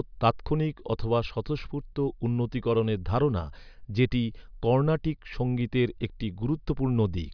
তাৎক্ষণিক অথবা স্বতঃস্ফূর্ত উন্নতিকরণের ধারণা, যেটি কর্ণাটিক সঙ্গীতের একটি গুরুত্বপূর্ণ দিক।